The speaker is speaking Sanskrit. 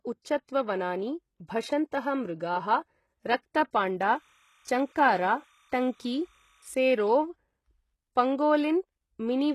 उच्चत्व वनानि, भषन्तः मृगाः, रक्त पाण्डा, चङ्कारा, टङ्की, सेरोव, पङ्गोलिन्,